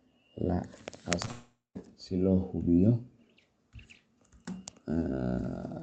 la asase si lohubiyo